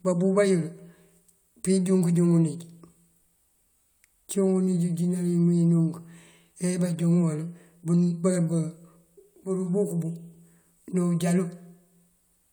babuba iyël pí pënjúŋ kënjúŋ unij. Ciwun unij ujínal uwí muwínuk ebajúŋ wël <> bubunkëbu doojalu